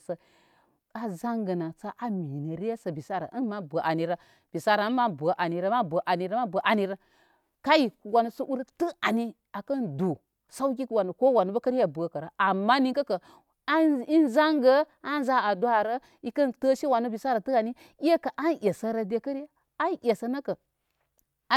sə a zangənə sə a minəre bisara in mən bə ni anirə mən bə anirə, mən bə ni anirə mən bə anirə, mən bə anirə, mən bə amirə kay sə wansə ur tə anirə mə du sauki kowanə áré bərkərə ama ninkə kə an zangə an za aduwarə ikən tə si wani bisara təsi ay ekə an esərə dikəre. An esə nə kə